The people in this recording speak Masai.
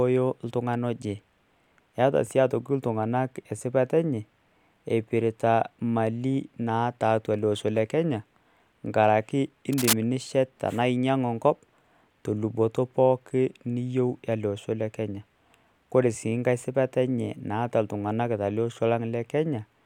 oltungani oje, eeta si aitoki esipata enye eipitta mali naatatolosho le kenya nkaraki indim nishet tanaainyangu enkop toluboki pookin niyieu tolosho lekenya, ore si enkae tolosho lang le kenya